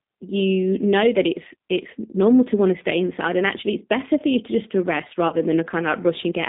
you know that it's it's normal to want to stay inside and actually it's better for you to just to rest rather than to kind of rush and get